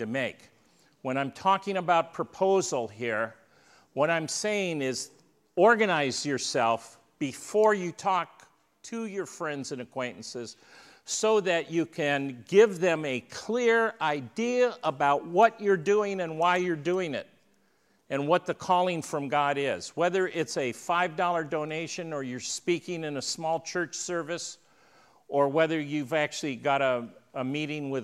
to make. When I'm talking about proposal here, what I'm saying is organize yourself before you talk to your friends and acquaintances so that you can give them a clear idea about what you're doing and why you're doing it and what the calling from God is. Whether it's a $5 donation or you're speaking in a small church service or whether you've actually got a, a meeting with